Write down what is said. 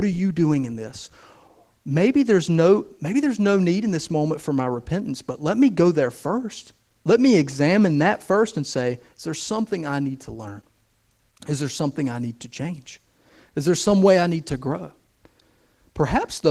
are you doing in this? maybe there's no maybe there's no need in this moment for my repentance but let me go there first let me examine that first and say is there something i need to learn is there something i need to change is there some way i need to grow perhaps though